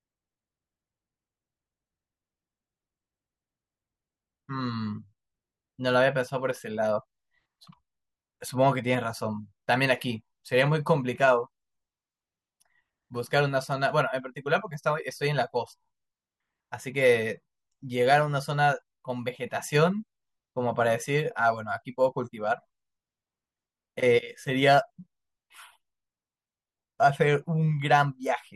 mm, No lo había pensado por ese lado. Supongo que tienes razón. También aquí. Sería muy complicado buscar una zona, bueno, en particular porque estoy, estoy en la costa. Así que llegar a una zona con vegetación, como para decir, ah, bueno, aquí puedo cultivar, eh, sería hacer un gran viaje,